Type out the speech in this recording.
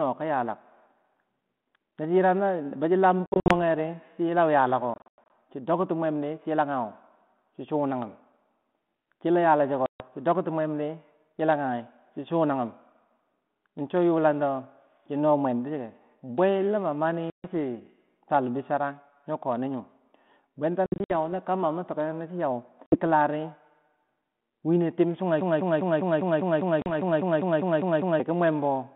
ki yala no chi yiraw bo shi lam kon mwamwari shi yilau yalakko shi dok ti bmem di shi yilagahu shi sunagum shi dok ti bmem di shi yilaka gi shi sunagum, in so yulando shi no mwam ti shike bwailima mani shi twal bisura yo koni yo bwentano chi yau kambo mi tokeu no shi yau kila re, wine tim sugaken ki bwambo